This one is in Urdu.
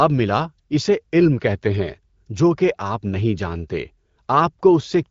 ملا اسے علم کہتے ہیں، جو کہ آپ نہیں جانتے۔ آپ کو اس سے